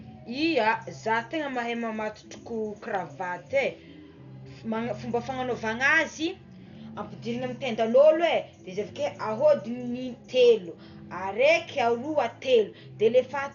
Ia zaho tegna mahay mamatotroko kravaty é ma- fomba fananaovagna azy ampidirina amin'ny tendan'ôlo izy avakeo ahôdigny in-telo araika aroa telo de le